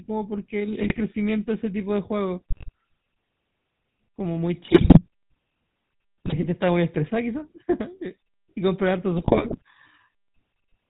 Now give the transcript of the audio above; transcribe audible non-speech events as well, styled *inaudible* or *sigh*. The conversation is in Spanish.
como por qué el, el crecimiento de ese tipo de juegos, como muy chill. La gente está muy estresada quizás *laughs* y comprar hartos esos juegos.